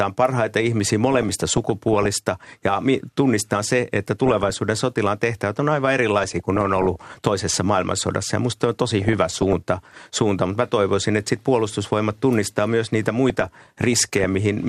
parhaita ihmisiä molemmista sukupuolista ja tunnistaa se, että tulevaisuuden sotilaan tehtävät on aivan erilaisia kuin ne on ollut toisessa maailmansodassa. Ja musta on tosi hyvä suunta, suunta. mutta mä toivoisin, että sit puolustusvoimat tunnistaa myös niitä muita riskejä, mihin,